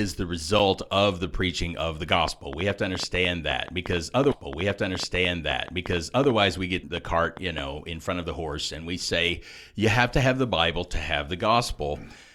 the result of the preaching of the gospel. We have to understand that because otherwise we get the cart, you know, in front of the horse and we say you have to have the Bible to have the gospel.